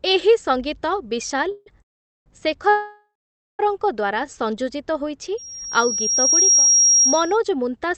ଏହି ସଙ୍ଗୀତ ବିଶାଲ-ଶେଖରଙ୍କ ଦ୍ଵାରା ସଂଯୋଜିତ ହୋଇଛି, ଆଉ ଗୀତଗୁଡ଼ିକ ମନୋଜ